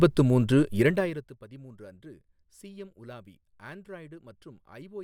இருபத்து மூன்று, இரண்டாயிரத்து பதிமூன்று அன்று சிஎம் உலாவி ஆண்ட்ராய்டு மற்றும்